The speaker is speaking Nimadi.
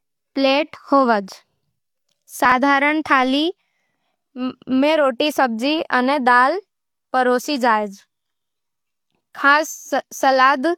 पैन उपयोग में आवज। सबसे सामान्य तवा, जिको रोटी, चपाती अने परांठा सेंकण खातर उपयोग करे है। कढ़ाई